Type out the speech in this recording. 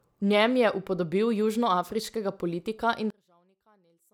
V njem je upodobil južnoafriškega politika in državnika Nelsona